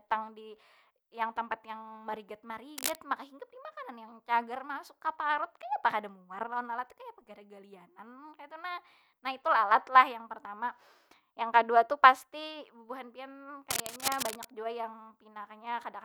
datang di yang tempat yang marigat- marigat, maka hinggap di makanan yang cagar masuk ka parut kayapa kada muar lawan lalat tu, kayapa kada galianan mun kaytu nah. Nah itu lalat lah yang pertama. Yang kadua tu pasti bubuhan pian kayanya banya jua yang pinanya kada